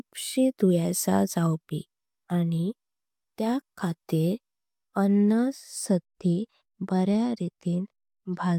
शी दुयेसे जावपी आणि त्या खातीर अन्न साधी। बऱ्या रीतिन